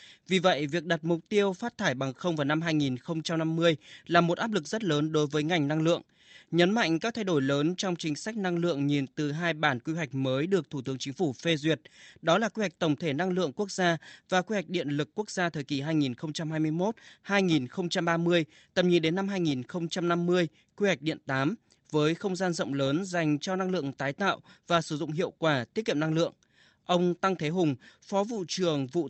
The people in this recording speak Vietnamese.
Vì vậy, việc đặt mục tiêu phát thải bằng không vào năm 2050 là một áp lực rất lớn đối với ngành năng lượng. Nhấn mạnh các thay đổi lớn trong chính sách năng lượng nhìn từ hai bản quy hoạch mới được Thủ tướng Chính phủ phê duyệt, đó là quy hoạch tổng thể năng lượng quốc gia và quy hoạch điện lực quốc gia thời kỳ 2021-2030, tầm nhìn đến năm 2050, quy hoạch điện 8 với không gian rộng lớn dành cho năng lượng tái tạo và sử dụng hiệu quả tiết kiệm năng lượng. Ông Tăng Thế Hùng, Phó vụ trưởng vụ